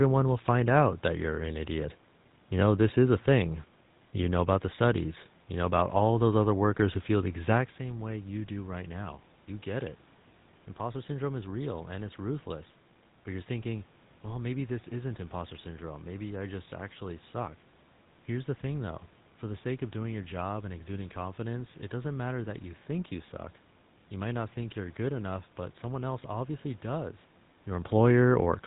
everyone will find out that you're an idiot you know, this is a thing. You know about the studies, you know about all those other workers who feel the exact same way you do right now. You get it. Imposter syndrome is real and it's ruthless. But you're thinking, well, maybe this isn't imposter syndrome. Maybe I just actually suck. Here's the thing though for the sake of doing your job and exuding confidence, it doesn't matter that you think you suck. You might not think you're good enough, but someone else obviously does. Your employer or